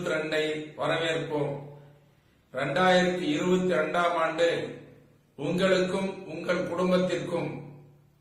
ரெண்டை வரவேற்போம் இரண்டாயிரத்தி இருபத்தி ரெண்டாம் ஆண்டு உங்களுக்கும் உங்கள் குடும்பத்திற்கும்